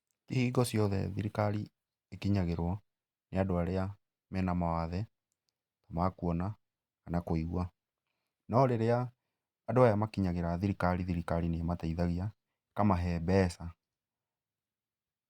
Ti hingo ciothe thirikari ĩkinyagĩrwo nĩ andũ arĩa mena mawathe, ma kuona kana kũigua. No rĩrĩa, andũ aya makinyagĩra thirikari, thirikari nĩmateithagia, ĩkamahe mbeca,